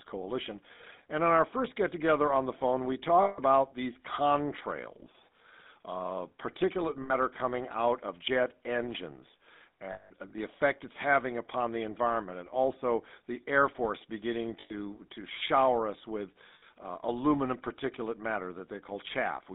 Coalition. And on our first get together on the phone, we talked about these contrails, uh, particulate matter coming out of jet engines and the effect it's having upon the environment, and also the Air Force beginning to to shower us with uh, aluminum particulate matter that they call chaff. We